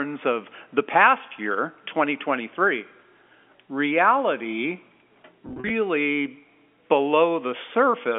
of the past year, 2023. Reality really below the surface